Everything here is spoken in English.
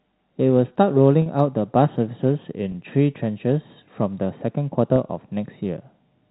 it will start rolling out the bus services in three tranches from the second quarter of next year